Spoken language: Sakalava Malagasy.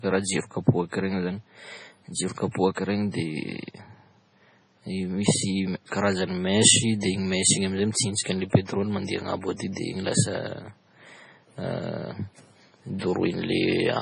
karaha jiro kapoaky regny zany, jiro kapoaky regny de i- misy karazany mèche i de igny mèche igny am'zay mitsintsika an'ilay petraoly mandeha agnabo aty de igny lasa doroin'le